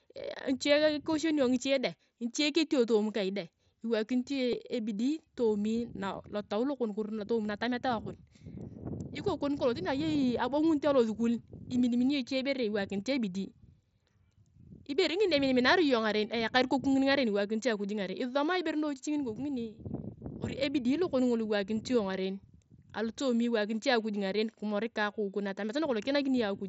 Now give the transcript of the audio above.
Ngiche koshenia ngicge deng, ngiche ketio toomi kai dong, iwakinit iyong ebidi toomi lotau kovi toomi natameta kon. Ikoku kon nikolong tani oyei nikulong abangunit alosukul iminimini iyong iche bere iwakinit ebidii, ibere ngini na iminiminerea iyong ngaren eyakari ikoku ngini ngaren iwakinit iyong akuj ngaren isisomae ibere nidiochichi ngini ikoku ngine kovi ebidii lokon ngolo iwakinit iyong ngaren alotoomi iwakinit iyong akuj ngaren kimorik ka akou kon atamet nakalong kiinakini iyong akuj.